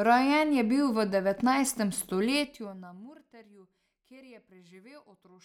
Rojen je bil v devetnajstem stoletju na Murterju, kjer je preživel otroška